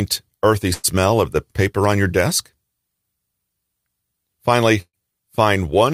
earthy smell of the paper on your desk? Finally, find one